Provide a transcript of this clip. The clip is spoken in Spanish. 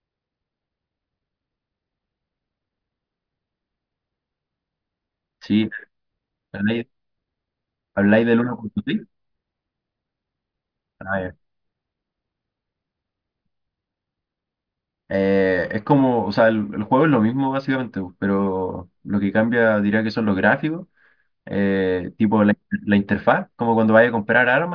sí. ¿Habláis, habláis del 1.6? Eh, es como, o sea, el, el juego es lo mismo básicamente, pues, pero lo que cambia diría que son los gráficos, eh, tipo la, la interfaz, como cuando vaya a comprar armas